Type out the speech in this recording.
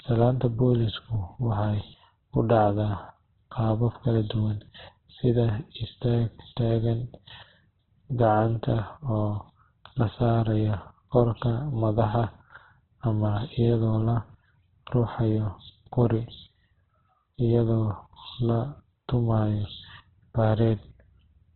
Salaanta booliisku waxay u dhacdaa qaabab kala duwan sida istaag taagan, gacanta oo la saaro korka madaxa ama iyadoo la ruxayo qori iyadoo la tumayo parade.